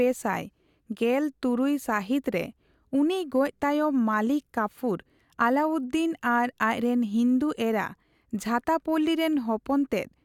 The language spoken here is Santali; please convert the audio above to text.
ᱜᱮᱞᱯᱮᱥᱟᱭ ᱜᱮᱞᱛᱩᱨᱩᱭᱥᱟᱹᱦᱤᱛ ᱨᱮ ᱩᱱᱤ ᱜᱚᱡᱽ ᱛᱟᱭᱚᱢ ᱢᱟᱞᱤᱠ ᱠᱟᱯᱷᱩᱨ, ᱟᱞᱟᱣᱩᱫᱽᱫᱤᱱ ᱟᱨ ᱟᱡ ᱨᱮᱱ ᱦᱤᱱᱫᱩ ᱮᱨᱟ ᱡᱷᱟᱛᱟᱯᱚᱞᱞᱤ ᱨᱮᱱ ᱦᱚᱯᱚᱱ ᱛᱮᱫ,